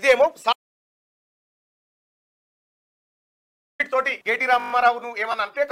ఇదేమో సాటు వీటితోటి కేటీ రామారావును ఏమన్నా అంటే